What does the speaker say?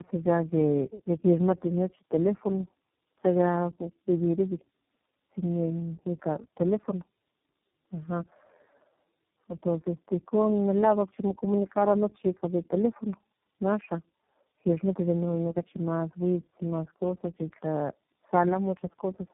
quishmati in teléfono amo vivirigui in teléfono icon melahuack ica in telequishmati más guist muchas cosas